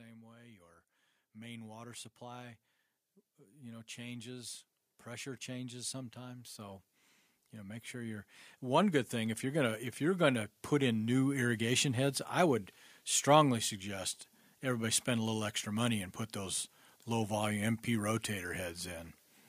same way. Your main water supply, uh, you know, changes pressure changes sometimes. So, you know, make sure you're. One good thing if you're gonna if you're gonna put in new irrigation heads, I would strongly suggest everybody spend a little extra money and put those low volume MP rotator heads in.